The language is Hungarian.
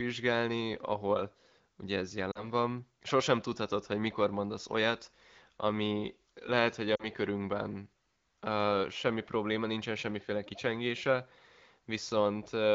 kapizsgálni, ahol ugye ez jelen van. Sosem tudhatod, hogy mikor mondasz olyat, ami lehet, hogy a mi körünkben uh, semmi probléma, nincsen semmiféle kicsengése, viszont uh,